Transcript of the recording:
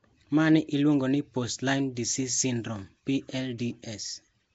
Mani iluongo ni post-Lyme disease syndrome (PLDS).